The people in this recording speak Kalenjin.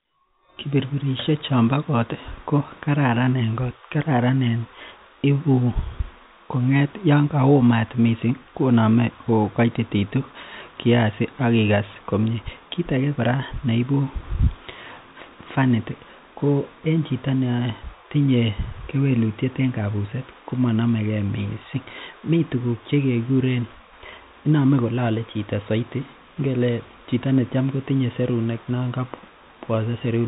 Kipirpiresiek chon bo kot ko kararan en kot. I u yaan kaomat koname ko kaitititu kiac akokase komie kit age kora neibu fanit en chito neyae kewelutie neibuse komanamehe missing. Miten tuguk chekekuren , iname kolele chito saiti , chito netam kotinye serunek koname chito